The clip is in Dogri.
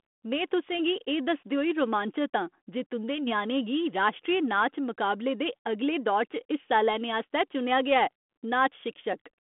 में तुसें गी एह् दसदे होई रोमांचत आं जे तुं'दे ञ्याणे गी राश्ट्री नाच मकाबले दे अगले दौर च हिस्सा लैने आस्तै चुनेआ गेआ ऐ। नाच शिक्षक